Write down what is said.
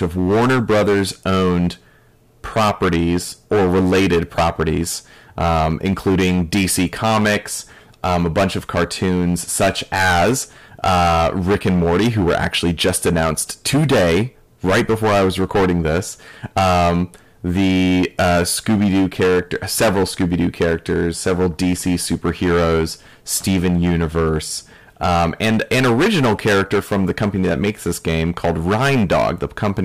of Warner Brothers owned properties or related properties, um, including DC Comics, um, a bunch of cartoons such as uh, Rick and Morty, who were actually just announced today, right before I was recording this. Um, the uh, Scooby Doo character, several Scooby Doo characters, several DC superheroes, Steven Universe, um, and an original character from the company that makes this game called Reindog. The company